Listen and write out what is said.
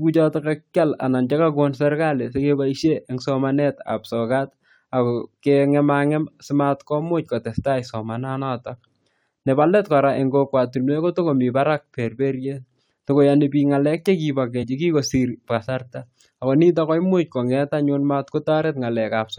tukchoto kakial anan chikakon serikali sikeboishe eng' somanetab sokat akokeng'emang'em simatkomuch kotestai somananoto nebo let kora eng' kokwotinwek kotikomi barak berberyet tikoyani biik ng'alek chekibo keny chekikisir kasarta ako nito ko imuch anyun komatoret ng'alekab